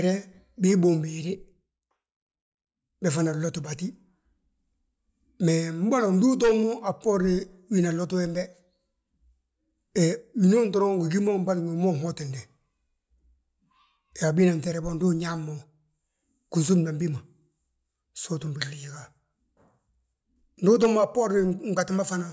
bii bombéede, be fana nloti batí. Mee mbolo ndu utoo mo, a bboorna wina lot wembe, he winooni doroŋ wi ngi gí mo, mbolo wi ma wi nhotinde, yaa bina nŧere bo ndu uyaab mo, ginsúmna bi ma so utúmbi gliiga. Ndu utoo mo a bboorini gbútu we fana,